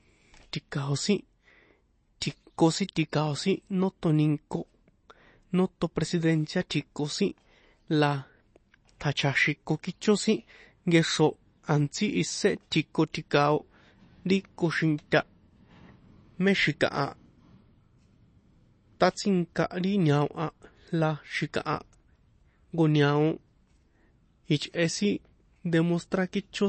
ti̱kao̱ sin tji̱ko ti̱kao sin nóton ni̱nko nóton presidencia tji̱ko sin la tja̱cha̱xíko kícho sin nkexo a̱ntsí isé tji̱ko tji̱kao ri koxinta mé xi̱kaha tátsinka ri ñao a la xi̱kaha jnko ñao ichꞌe sin demostrar kícho